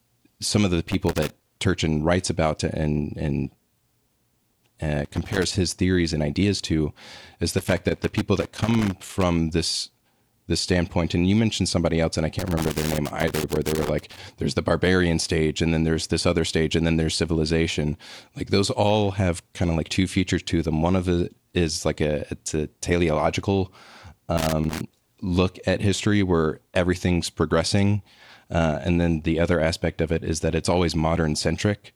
some of the people that Turchin writes about and and uh, compares his theories and ideas to is the fact that the people that come from this this standpoint and you mentioned somebody else and i can't remember their name either where they were like there's the barbarian stage and then there's this other stage and then there's civilization like those all have kind of like two features to them one of it is like a it's a teleological um, look at history where everything's progressing. Uh, and then the other aspect of it is that it's always modern centric.